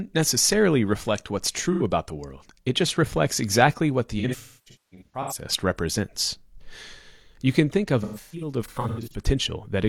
necessarily reflect what's true about the world, it just reflects exactly what the information being processed represents. You can think of a field of conscious potential that